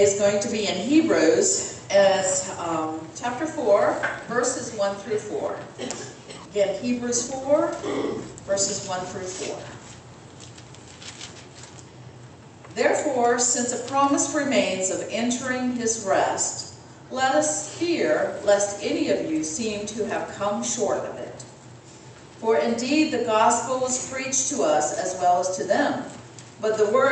is going to be in Hebrews as um, chapter 4, verses 1 through 4. Again, Hebrews 4, verses 1 through 4. Therefore, since a promise remains of entering his rest, let us fear lest any of you seem to have come short of it. For indeed the gospel was preached to us as well as to them. But the word